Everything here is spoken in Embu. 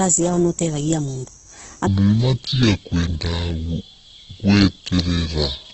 ciao niutethagia mundu andu nimatige kwendaga gweterera